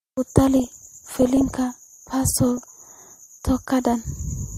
ku tali filimka Pascal Tokodi